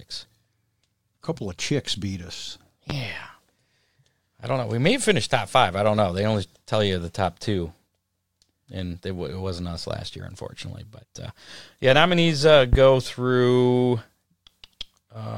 six. A couple of chicks beat us. Yeah. I don't know. We may have finished top five. I don't know. They only tell you the top two, and they, it wasn't us last year, unfortunately. But uh, yeah, nominees uh, go through